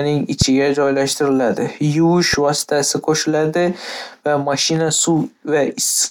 ichiga joylashtiriladi, yuvish vositasi qo'shiladi, va mashina suv va issiqlik